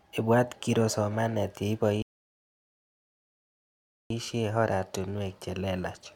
Ipwat kiro somanet ye ipoishe oratinwek che lelach